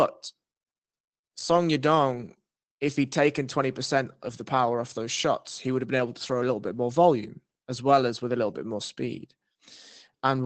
but Song Yadong, if he'd taken 20% of the power off those shots, he would have been able to throw a little bit more volume as well as with a little bit more speed. And